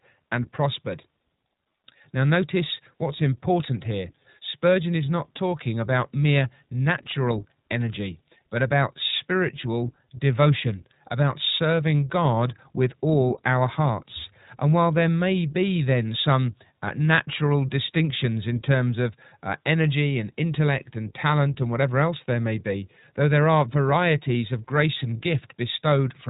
and prospered. Now, notice what's important here. Spurgeon is not talking about mere natural energy, but about spiritual devotion about serving God with all our hearts. And while there may be then some uh, natural distinctions in terms of uh, energy and intellect and talent and whatever else there may be, though there are varieties of grace and gift bestowed from